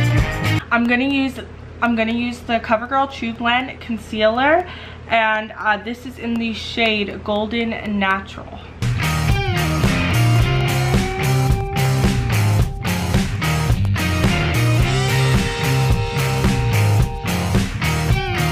gonna use I'm gonna use the CoverGirl True Blend Concealer and uh, this is in the shade Golden Natural.